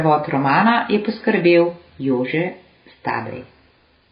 prevod romana je poskrbel Jože Stabej.